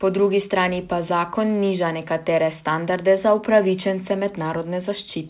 Po drugi strani pa zakon niža nekatere standarde za upravičence mednarodne zaščite.